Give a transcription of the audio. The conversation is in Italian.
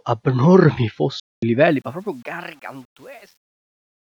abnormi fossero livelli ma proprio gargantueschi